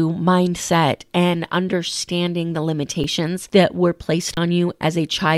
mindset and understanding the limitations that were placed on you as a child